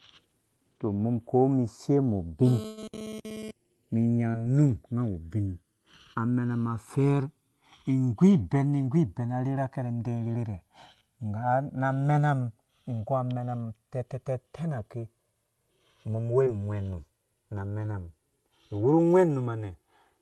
tɔ umum ko umum ishim nu ubin umum inyin unum ugnga awu ubin mum amena ma afɛɛr igu ibɛn ni igu ibɛn na arherhe akɛrɛ umum iki indɛɛ irherhe rɛ ngga na amena mum igu amena mum tɛtɛ tɛtɛ nakevumum uwem nu ungwe mum na amena mum iwuru ungwɛ num ha nɛ̃